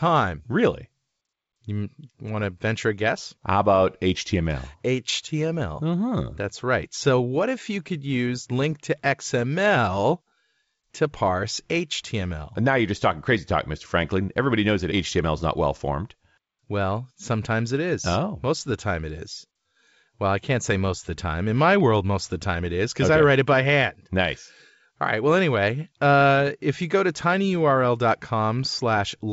time. Really? You want to venture a guess? How about HTML? HTML. Uh-huh. That's right. So, what if you could use LINQ to XML to parse HTML. And now you're just talking crazy talk, Mr. Franklin. Everybody knows that HTML is not well formed. Well, sometimes it is. Oh. Most of the time it is. Well, I can't say most of the time. In my world, most of the time it is because okay. I write it by hand. Nice. All right. Well, anyway, uh, if you go to tinyurl.com slash